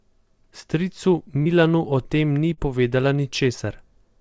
Stricu Milanu o tem ni povedala ničesar.